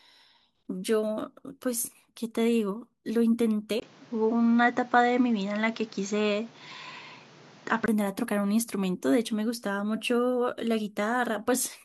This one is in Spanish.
Yo, pues, ¿qué te digo? Lo intenté. Hubo una etapa de mi vida en la que quise aprender a tocar un instrumento. De hecho, me gustaba mucho la guitarra. Pues,